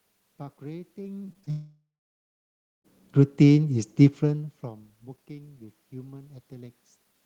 but creating routine is different from working with human athletes